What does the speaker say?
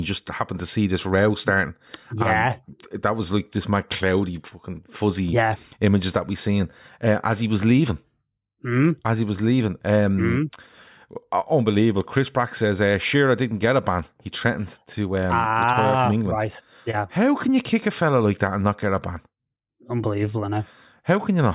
just happened to see this row starting. Yeah. And that was like this my cloudy, fucking fuzzy yeah. images that we seen uh, as he was leaving. Mm. As he was leaving. Um, mm uh, unbelievable. Chris Brack says, uh, "Sure, I didn't get a ban. He threatened to um, ah, from England." Right. Yeah. How can you kick a fella like that and not get a ban? Unbelievable, I know. How can you not?